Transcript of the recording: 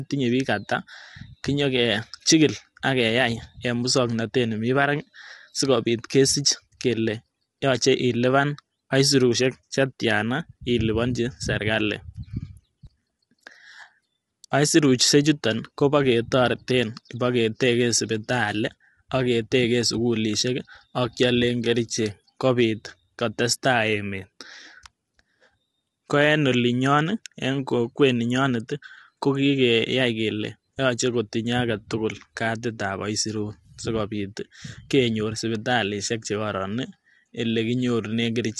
itinye bik atak kinyo kechikil ak keyai en muswoknotet nemii barak sikobit kesich kele yoche ilipan aisurushne chetiana iliponchi serkali. Aisurushk chuton koboketoreten ketegen sipitali ak ketegen sukulishek kii ak kyolen kerichek kobit kotestai emet, ko en olinyon nii en kokwet ninyonet tii kokokeyai kele yoche kotindoi aketukul katitab aisurut sikobit tii kenyor sipitalishek chekoron nii ole kinyorunen